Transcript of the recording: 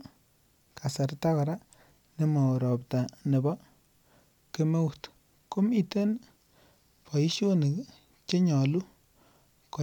kasarta kora nemaet robta nebo kemeut komiten baisionik chenyolu,